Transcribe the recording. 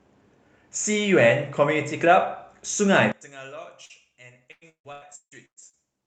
Ci Yuan Community Club Sungei Tengah Lodge and Eng Watt Streets